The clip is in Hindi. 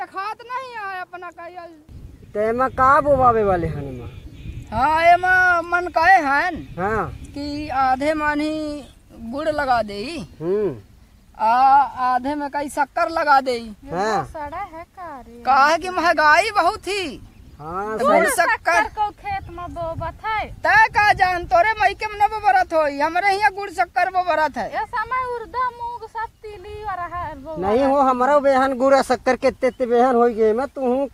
देखात नहीं आया अपना कहिया ते में का बोबावे वाले हैं में हाँ ये मन कहे हन हाँ कि आधे मानी गुड़ लगा दे हम्म। आ आधे में कई शक्कर लगा दे हाँ। तो सड़ा है का कहा कि महंगाई बहुत ही हाँ शक्कर तो को खेत में का जान तोरे होई हमरे गुड़ शक्कर बोबरत है ये समय उर्दा सब और है नहीं हो हमारा बेहन गुड़ा शक्कर के बेहन होई गए मैं तू